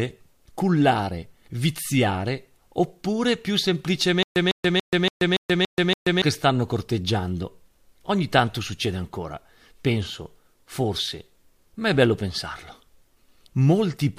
cullare, viziare oppure più semplicemente che stanno corteggiando. Ogni tanto succede ancora, penso, forse, ma è bello pensarlo. Molti